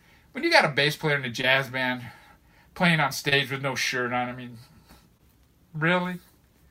when you got a bass player in a jazz band playing on stage with no shirt on, I mean, really?